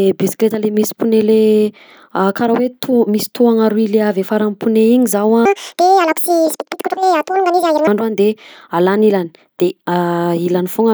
le bisikleta le misy pneu le karaha hoe toha- misy tohana roy le avy afara pneu iny zaho a de alako sy sibitibitika ohatra hoe atoro longany izy herignandro a de alana ilany de ilany foagna